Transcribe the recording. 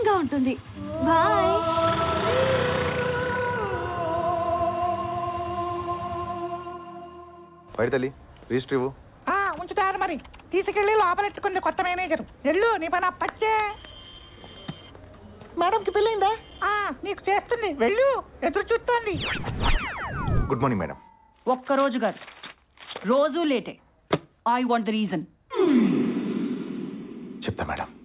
ఉంటుంది బాయ్ బయట తల్లి రిజిస్టర్ ఇవ్వు ఉంచుతారు మరి తీసుకెళ్ళి లోపలెట్టుకుంది కొత్త మేనేజర్ ఎల్లు నీ పని పచ్చే మేడంకి పెళ్ళైందా నీకు చేస్తుంది వెళ్ళు ఎదురు చూస్తోంది గుడ్ మార్నింగ్ మేడం ఒక్కరోజు కాదు రోజు లేటే ఐ వాంట్ ద రీజన్ చెప్తా మేడం